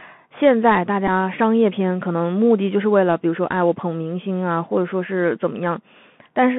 现在大家商业片可能目的就是为了，比如说，哎，我捧明星啊，或者说是怎么样，但